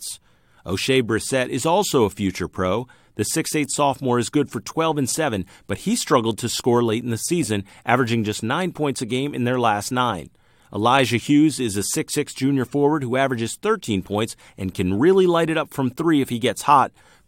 Oshae Brissett is also a future pro. The 6'8 sophomore is good for 12 and 7, but he struggled to score late in the season, averaging just 9 points a game in their last 9. Elijah Hughes is a 6'6 junior forward who averages 13 points and can really light it up from 3 if he gets hot,